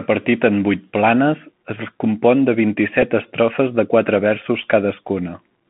repartit en vuit planes, es compon de vint-i-set estrofes de quatre versos cadascuna.